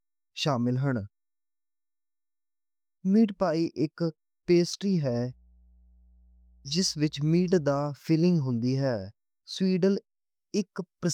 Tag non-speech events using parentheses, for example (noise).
شامل ہن۔ (hesitation) میٹ پائی اِک پیسٹری ہے۔ (hesitation) جس وِچ میٹ دی فِلنگ ہوتی ہے۔ سوسج رولز اِک